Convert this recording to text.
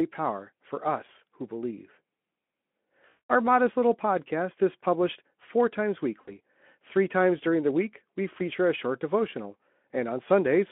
power for us who believe. Our modest little podcast is published four times weekly. Three times during the week, we feature a short devotional, and on Sundays,